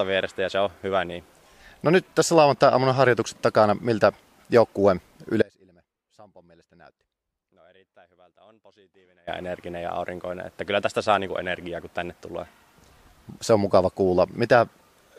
vierestä ja se on hyvä niin. No nyt tässä lauantai-aamuna harjoitukset takana, miltä joukkueen ja energinen ja aurinkoinen. Että kyllä tästä saa niinku energiaa, kun tänne tulee. Se on mukava kuulla. Mitä